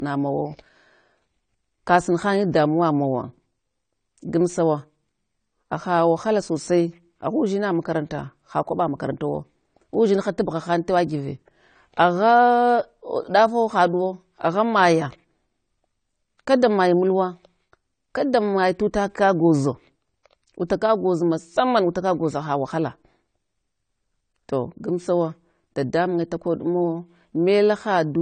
namawo kasun han damuwa mawa, gamsawa, haha wahala sosai agha udzina makaranta, ha kwaɓa makarantawo, uzdinha taɓgha han tewa give, agha ɗafo haɗuwo, agha maya kada maye mulwa, kada maye tataka gwoza, utaka gwoza masaman utaka gwoza haha wahala, to gamsawa dadamunye takoɗ mawa, melaha